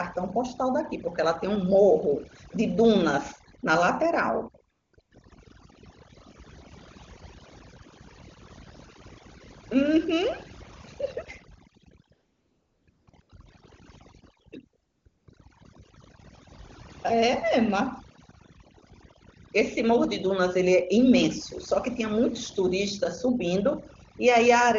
cartão postal daqui, porque ela tem um morro de dunas na lateral. Uhum, é, é Esse Morro de Dunas, ele é imenso, só que tinha muitos turistas subindo e aí a areia